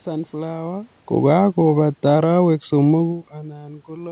sunflower kokebata arawek somoku anan ko lo